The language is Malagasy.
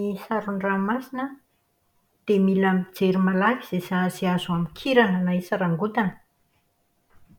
saron'ny ranomasina an, dia mila mijery malaky izay azo hamikirana na hisarangotana.